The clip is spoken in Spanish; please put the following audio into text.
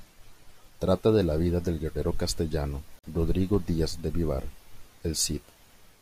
Trata de la vida del guerrero castellano Rodrigo Díaz de Vivar: El Cid.